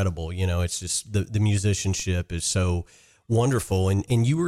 you know it's just the, the musicianship is so wonderful and and you were